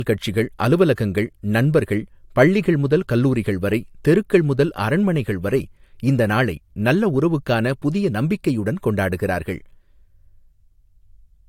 கட்சிகள், அலுவலகங்கள், நண்பர்கள், பள்ளிகள் முதல் கல்லூரிகள் வரை, தெருக்கள் முதல் அரண்மனைகள் வரை இந்த நாளை நல்ல உறவுக்கான புதிய நம்பிக்கையுடன் கொண்டாடுகிறார்கள்.